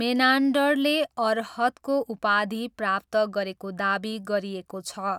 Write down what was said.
मेनान्डरले अर्हतको उपाधि प्राप्त गरेको दावी गरिएको छ।